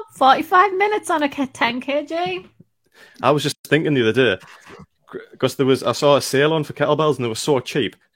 45 minutes on a 10 kg. I was just thinking the other day, because there was I saw a sale on for kettlebells and they were so cheap.